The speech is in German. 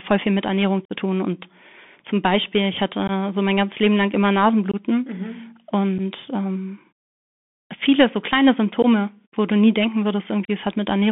voll viel mit Ernährung zu tun. Und zum Beispiel, ich hatte so mein ganzes Leben lang immer Nasenbluten. Mhm. Und ähm, viele so kleine Symptome, wo du nie denken würdest, irgendwie, es hat mit Ernährung